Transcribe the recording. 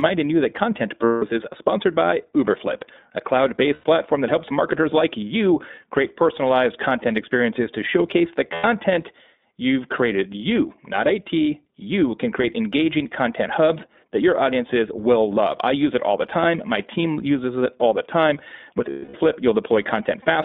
reminding you that Content Pros is sponsored by Uberflip, a cloud based platform that helps marketers like you create personalized content experiences to showcase the content you've created. You, not IT, you can create engaging content hubs that your audiences will love. I use it all the time. My team uses it all the time. With Uberflip, you'll deploy content